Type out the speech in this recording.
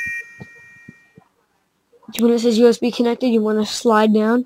When it says USB connected, you want to slide down.